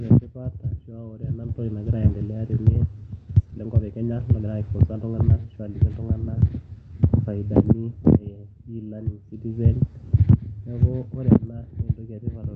etipat nagira aendelea tene. le nkop e kenya ogira aifunsa ltung'anak ashu aliki iltung'anak. faidani e ecitizen, neeku ore ena naa entoki e tipat